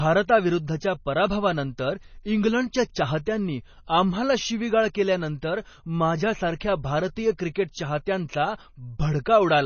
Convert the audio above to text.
भारताविरुद्धच्या पराभवानंतर इंग्लंडच्या चाहत्यांनी आम्हाला शिवीगाळ केल्यानंतर माझ्यासारख्या भारतीय क्रिकेट चाहत्यांचा भडका उडाला.